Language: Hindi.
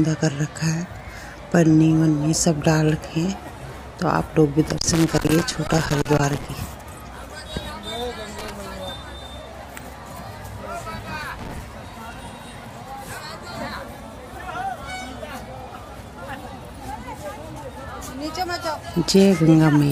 गंदा कर रखा है पन्नी वन्नी सब डाल रखे हैं तो आप लोग भी दर्शन करिए छोटा हरिद्वार की जय गंगा मैया